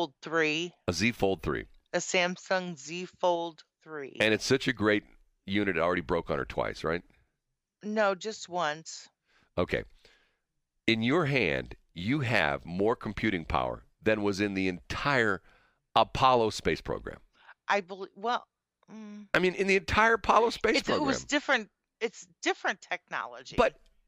three. A Z Fold three. A Samsung Z Fold three. And it's such a great unit. It already broke on her twice, right? No, just once. Okay. In your hand, you have more computing power than was in the entire Apollo space program. I believe. Well, Mm. I mean, in the entire Apollo space program, it was different. It's different technology. But